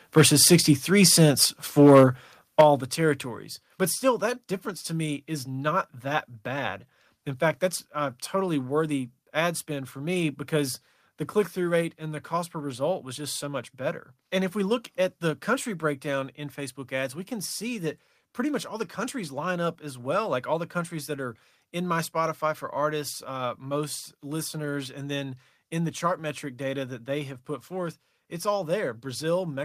versus 63 cents for all the territories. But still, that difference to me is not that bad. In fact, that's uh, totally worthy ad spend for me because the click through rate and the cost per result was just so much better. And if we look at the country breakdown in Facebook ads, we can see that pretty much all the countries line up as well. Like all the countries that are in my Spotify for artists, uh, most listeners, and then in the Chartmetric data that they have put forth, it's all there Brazil,